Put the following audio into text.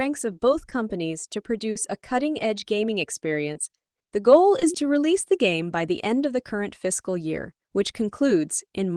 strengths of both companies to produce a cutting edge gaming experience. The goal is to release the game by the end of the current fiscal year, which concludes in